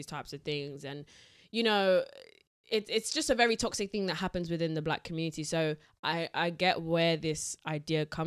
types of things and you know it, it's just a very toxic thing that happens within the black community so i i get where this idea comes